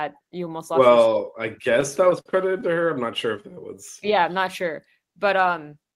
that you almost lost. Well, I guess that was credited to her. I'm not sure if that was. Yeah, I'm not sure, but um,